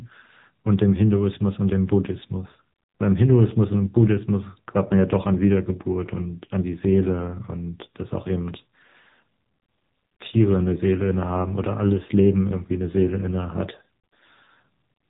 und dem Hinduismus und dem Buddhismus. Beim Hinduismus und Buddhismus glaubt man ja doch an Wiedergeburt und an die Seele und dass auch eben Tiere eine Seele innehaben oder alles Leben irgendwie eine Seele innehat.